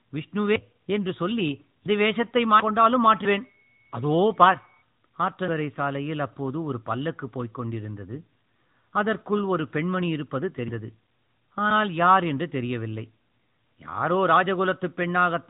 விஷ்ணுவே என்று சொல்லி எனது வேஷத்தை மாற்றிக்கொண்டாலும் மாற்றிக்கொள்வேன் அதோ பார் ஆற்றங்கரை சாலையில் அப்போது ஒரு பல்லக்கு போய்க் கொண்டிருந்தது அதற்குள் ஒரு பெண்மணி இருப்பது தெரிந்தது ஆனால் யார் என்று தெரியவில்லை யாரோ ராஜகுலத்து பெண்ணாகத்தான்